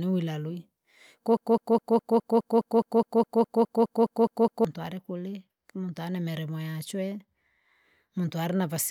niulalwi, koo muntu alikuli, muntu animele muyachwe. muntu alina vasinga